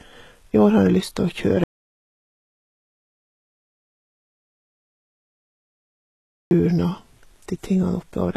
I år har jeg lyst å kjøre, naturen og de tingene oppover